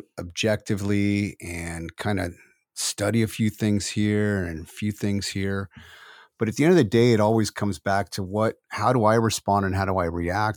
objectively and kind of study a few things here and a few things here. But at the end of the day, it always comes back to what, how do I respond and how do I react